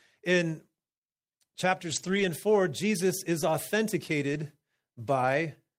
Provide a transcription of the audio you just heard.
In chapters three and four, Jesus is authenticated by